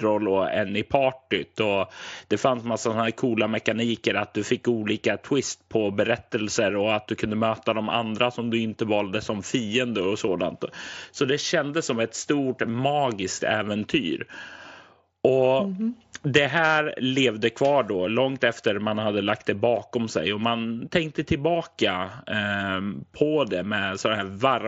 och en i partyt. Och det fanns massa såna här coola mekaniker att du fick olika twist på berättelser och att du kunde möta de andra som du inte valde som fiende och sådant. Så det kändes som ett stort magiskt äventyr. Och mm -hmm. Det här levde kvar då, långt efter man hade lagt det bakom sig. Och Man tänkte tillbaka eh, på det med sådana här varma